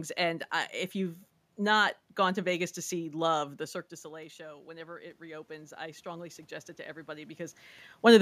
And if you've not gone to Vegas to see Love, the Cirque du Soleil show, whenever it reopens, I strongly suggest it to everybody because one of the